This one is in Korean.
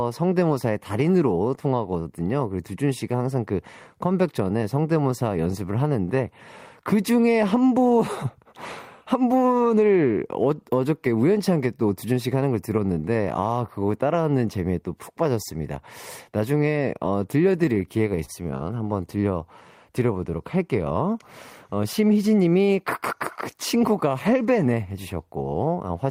성대모사의 달인으로 통하거든요. 그리고 두준 씨가 항상 그 컴백 전에 성대모사 연습을 하는데 그 중에 한 분, 한 분을 어, 어저께 우연치 않게 또 두준 씨가 하는 걸 들었는데, 아, 그거 따라하는 재미에 또 푹 빠졌습니다. 나중에, 어, 들려드릴 기회가 있으면 한번 들려, 드려보도록 할게요. 어, 심희진 님이, 크, 그 친구가 할배네 해주셨고, 어,